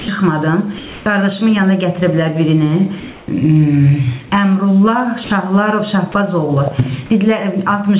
çıxmadım. Qardaşımın yanına gətiriblər birini. Hmm, Əmrullah Şahlarov Şahbazoğlu. Dedilər